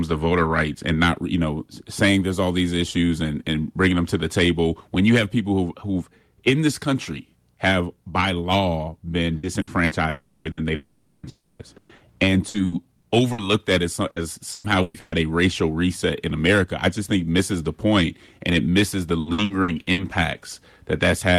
to voter rights and not, you know, saying there's all these issues and, and bringing them to the table, when you have people who've, who've in this country have by law been disenfranchised than they've franchise, and to overlooked that as, as somehow we've had a racial reset in America. I just think misses the point, and it misses the lingering impacts that that's had